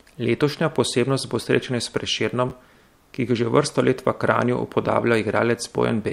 Letošnja posebnost bo srečanje s Prešernom, ki ga že vrsto leto v Kranju upodablja igralec Bojan